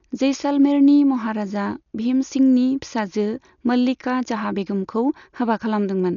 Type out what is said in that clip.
जैसालमेरनि महाराजा भीम सिंहनि फिसाजो मल्लिका जहां बेगमखौ हाबा खालामदोंमोन।